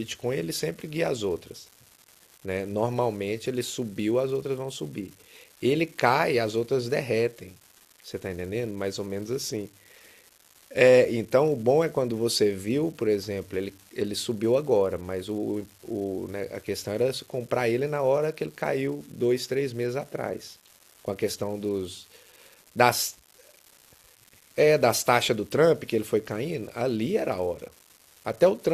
Bitcoin ele sempre guia as outras. né? Normalmente ele subiu, as outras vão subir. Ele cai, as outras derretem. Você está entendendo? Mais ou menos assim. É, então o bom é quando você viu, por exemplo, ele, ele subiu agora, mas o, o, né, a questão era se comprar ele na hora que ele caiu dois, três meses atrás. Com a questão dos, das é, das taxas do Trump, que ele foi caindo, ali era a hora. Até o Trump